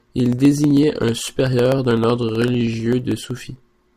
il désignait un supérieur d'un ordre religieux de soufis.